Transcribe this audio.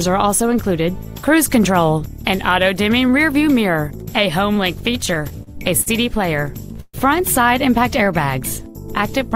are also included cruise control, an auto dimming rearview mirror, a HomeLink feature, a CD player, front side impact airbags, active